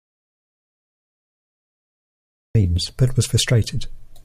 means but was frustrated.